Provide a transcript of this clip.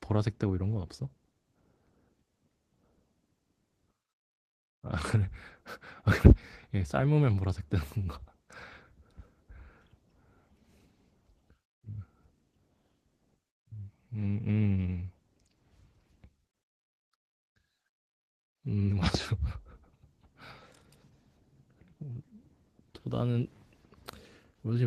보라색 되고 이런 건 없어? 아, 그래. 예, 삶으면 보라색 되는 건가? 음, 음, 음, 맞아. 토다는 요새